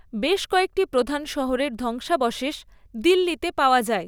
বেশ কয়েকটি প্রধান শহরের ধ্বংসাবশেষ দিল্লিতে পাওয়া যায়।